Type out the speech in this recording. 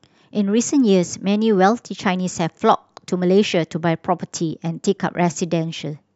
in recent years many wealthy Chinese have flocked to Malaysia to buy property and take up